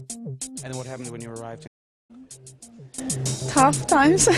And what happened when you arrived Tough times.